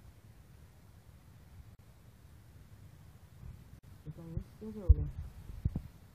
Gracias.